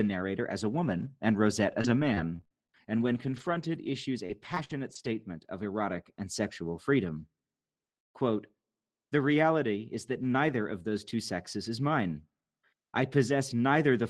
narrator as a woman and Rosette as a man, and when confronted, issues a passionate statement of erotic and sexual freedom. Quote, the reality is that neither of those two sexes is mine. I possess neither the